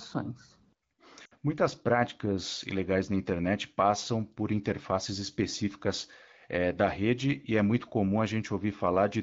Muitas práticas ilegais na internet passam por interfaces específicas é, da rede e é muito comum a gente ouvir falar de